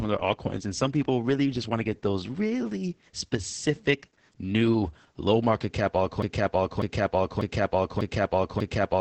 of their altcoins. And some people really just want to get those really specific new low market cap altcoins